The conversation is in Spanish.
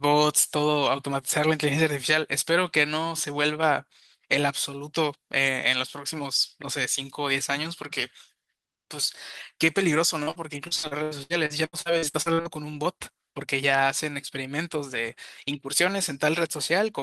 chatbots, todo automatizar la inteligencia artificial, espero que no se vuelva el absoluto eh, en los próximos, no sé, cinco o diez años, porque pues qué peligroso, ¿no? Porque incluso en las redes sociales ya no sabes si estás hablando con un bot, porque ya hacen experimentos de incursiones en tal red social con